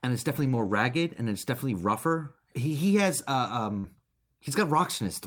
and it's definitely more ragged and it's definitely rougher. He he has uh, um he's got rocks in his